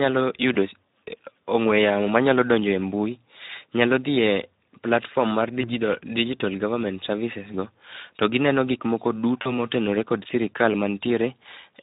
manyalo yudo ong'we yamo ,manyalo donje mbui nyalo dhi e platform mar dijio digital government services go to gineno gik moko duto motenore kod sirikal mantiere